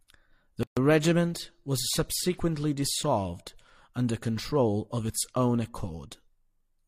The regiment was subsequently dissolved under control of its own accord.